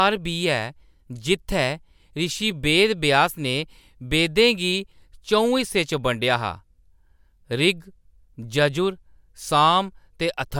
थाह्‌‌‌र बी ऐ जित्थै रिशी वेदव्यास ने वेदें गी च'ऊं हिस्सें च बंडेआ हा-ऋग, यर्जु, साम ते